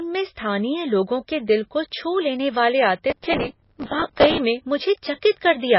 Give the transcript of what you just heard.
में स्थानीय लोगों के दिल को छू लेने वाले आतिथ्य ने वाकई में मुझे चकित कर दिया।